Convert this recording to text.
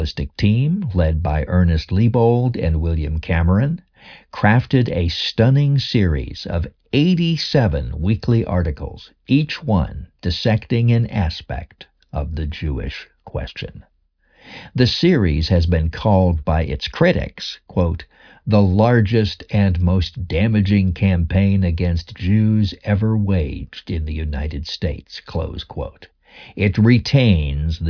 team, led by Ernest Liebold and William Cameron, crafted a stunning series of 87 weekly articles, each one dissecting an aspect of the Jewish question. The series has been called by its critics, quote, the largest and most damaging campaign against Jews ever waged in the United States, close quote. It retains